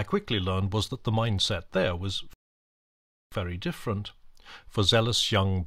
quickly learned was that the mindset there was very different for zealous young